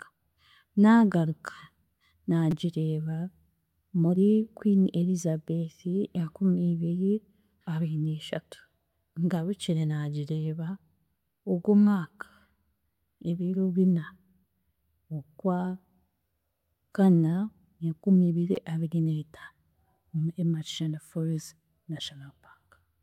naagaruka naagireeba muri Queen Elizabeth enkumiibiiri abirineeshatu, ngarukire naagireeba ogwo omwaka ebiro bina Okwakana enkumiibiri abarineetano omuri Murchison falls National Park.